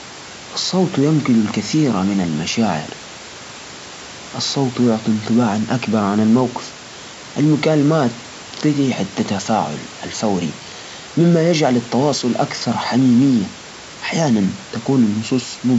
تعطي لي وقت أختار كلماتي وأفكر في ردودي. المكالمات الهايفيه أحياناً تكون ضاغطة. لازم أرد بسرعة وأكون مركز. الرسائل تخلي التواصل أسهل وأخف. خاصةً إذا كان في